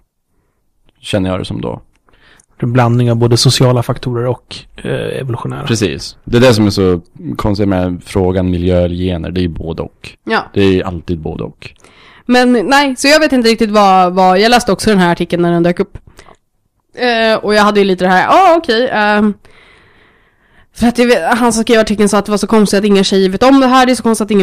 Känner jag det som då. En blandning av både sociala faktorer och eh, evolutionära. Precis. Det är det som är så konstigt med frågan miljö eller gener. Det är ju både och. Ja. Det är ju alltid både och. Men nej, så jag vet inte riktigt vad, vad jag läste också den här artikeln när den dök upp. Eh, och jag hade ju lite det här, ja ah, okej. Okay, eh, för att det, han som skrev artikeln sa att det var så konstigt att inga tjejer vet om det här, det är så konstigt att ingen